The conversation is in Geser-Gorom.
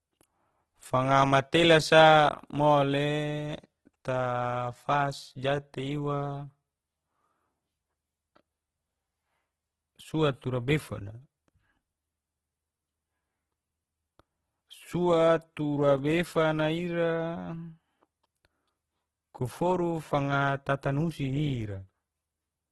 Fanga matelasa mole ta fas jat'te iwa, suat tura befana. Suat tura befana ira kaforu fanga tatanusi i'ra.